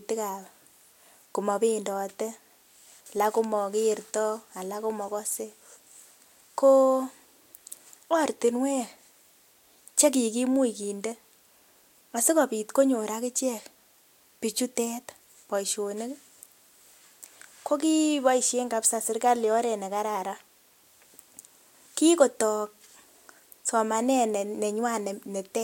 kewelutikab komopendote alak komokerto alak komokose. Ko ortinwek chekikimich kinde asikopit konyor akichek bichutet boishoni kii ko koboishen kabisa serkali oret nekararan kikoto somanet neywan neter,